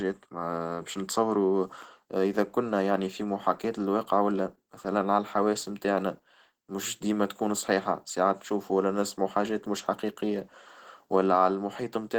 باش نتصورو إذا كنا يعني في محاكاة للواقع والا مثلًا على الحواس نتاعنا، مش ديما تكون صحيحة ساعات تشوفو والا نسمعو حاجات مش حقيقية والا على المحيط